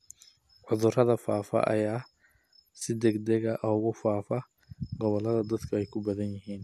Cudurrada faafa ayaa si degdeg ah ugu faafaya gobollada dadku ku badan yihiin.